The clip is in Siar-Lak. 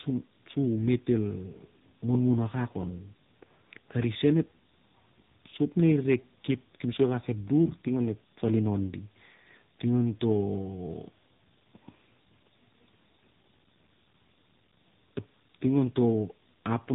sop na me't reh munmun akak on- kating an falino di, ting onto hap an